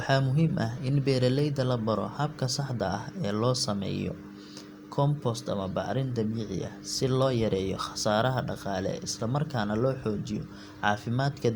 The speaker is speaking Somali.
Waxaa muhiim ah in beeraleyda la baro habka saxda ah ee loo sameeyo compost ama bacrimin dabiici ah si loo yareeyo khasaaraha dhaqaale isla markaana loo xoojiyo caafimaadka